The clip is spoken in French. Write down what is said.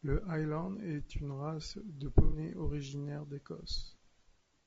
Le Highland est une race de poney originaire d'Écosse.